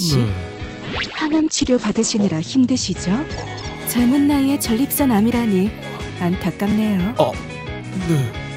씨. 네. 항암 치료 받으시느라 힘드시죠? 젊은 나이에 전립선 암이라니 안타깝네요. 어, 네.